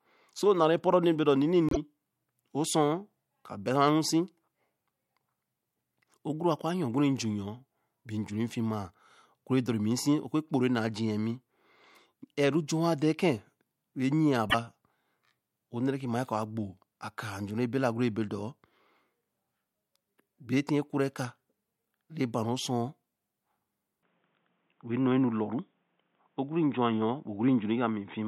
so na re poru re be re nini-nni, osn̄o ka kpere rusin o guru ku yōo guru ejuyoo bi nju re fima oku re dor re mise o ku kpo re nāa j̄i yen mi, ēār ruj̄u wat-an eke wen yin yen baā, o-nne re ki ma yen koō a gbo a kāa nj̄u re bela oguru bo dor, bēe tiyen wure eka re ba ru ōsuo-rēe nn̄o nu lor ru, oguru j̄ u yoō bo oguru nj̄u ra mi fima